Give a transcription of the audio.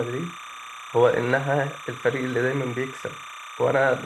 مدريد هو إنها الفريق اللي دايما بيكسب وأنا